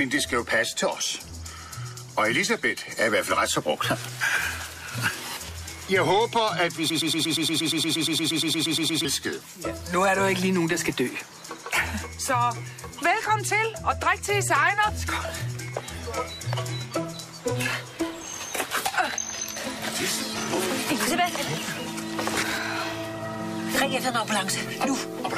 men det skal jo passe til os. Og Elisabeth er i hvert fald ret så brugt. Jeg håber, at vi elskede. Ja, nu er der jo ikke lige nogen, der skal dø. Så velkommen til, og drik til i egen Skål. Elisabeth, jij dan ambulance. Nu, Ambulance?